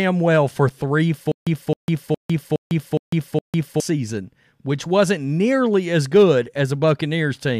damn well for three full season, which wasn't nearly as good as a Buccaneers team,